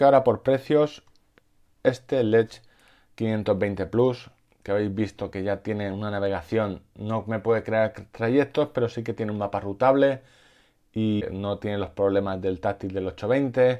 que ahora por precios este Ledge 520 Plus, que habéis visto que ya tiene una navegación, no me puede crear trayectos, pero sí que tiene un mapa rutable y no tiene los problemas del táctil del 820.